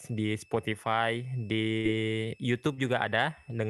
di Spotify, di YouTube juga ada